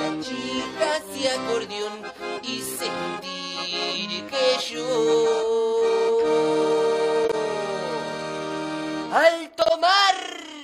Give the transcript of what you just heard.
lindas chica y acordeón y sentir que yo al tomar